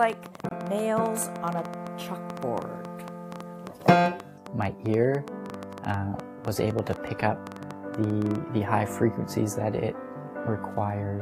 like nails on a chalkboard. My ear uh, was able to pick up the, the high frequencies that it requires